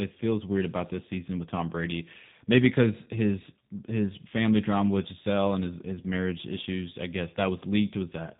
it feels weird about this season with Tom Brady, maybe because his his family drama with Gisele and his, his marriage issues. I guess that was leaked was that